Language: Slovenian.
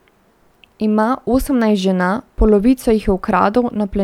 Ima osemnajst žena, polovico jih je ukradel na